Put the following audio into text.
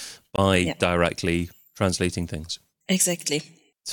by directly translating things. Exactly. So